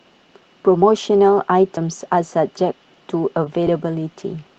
promotional items are subject to availability